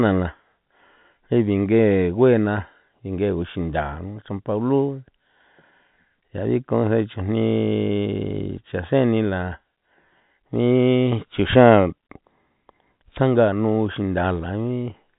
na la e dinge gue na dinge guxinthaa son pablo' ya bikon sen chjan ni chasen ni la nichu xan tjanga nu uxintha la ngi